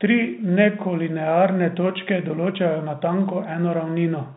Tri nekolinearne točke določajo natanko eno ravnino.